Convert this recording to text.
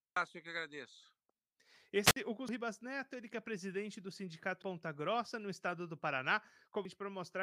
abraço, eu que agradeço. Esse, o Gustavo Ribas Neto, ele que é presidente do Sindicato Ponta Grossa, no estado do Paraná, conversou gente para mostrar